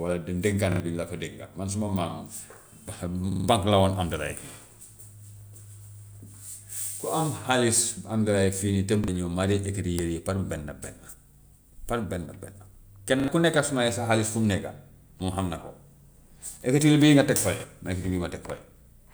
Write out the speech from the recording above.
walla ndenkaane bi ñu la fa dénka. Man suma maam ba- bànk la woon ku am xaalis par benn-benn, par benn-benn, kenn ku nekk sumay sa xaalis fu mu nekka moom xam na ko ekkatil bii nga teg fële ma ekkati bii ma teg fële,